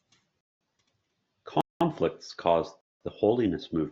Conflicts caused the holiness movement